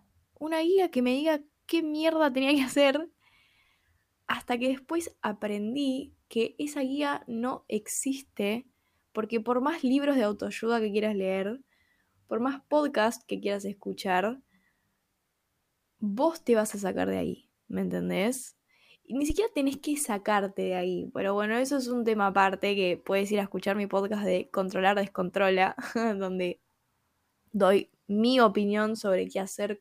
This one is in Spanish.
Una guía que me diga qué mierda tenía que hacer. Hasta que después aprendí que esa guía no existe, porque por más libros de autoayuda que quieras leer, por más podcast que quieras escuchar, vos te vas a sacar de ahí, ¿me entendés? Y ni siquiera tenés que sacarte de ahí, pero bueno, eso es un tema aparte que puedes ir a escuchar mi podcast de Controlar Descontrola, donde doy mi opinión sobre qué hacer